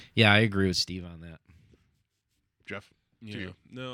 yeah, I agree with Steve on that. Jeff? Yeah. No,